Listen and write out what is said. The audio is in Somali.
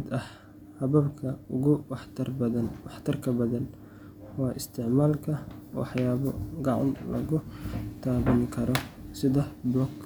ah hababka ugu waxtarka badan waa isticmaalka waxyaabo gacan lagu taaban karo sida blocks,